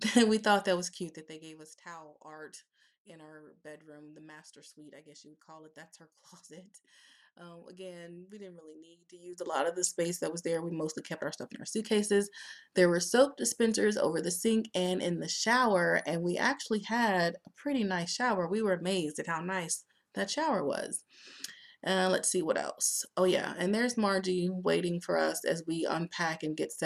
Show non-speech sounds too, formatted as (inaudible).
(laughs) we thought that was cute that they gave us towel art in our bedroom, the master suite, I guess you would call it. That's her (laughs) closet. Um, again, we didn't really need to use a lot of the space that was there. We mostly kept our stuff in our suitcases. There were soap dispensers over the sink and in the shower, and we actually had a pretty nice shower. We were amazed at how nice that shower was. Uh, let's see what else. Oh, yeah. And there's Margie waiting for us as we unpack and get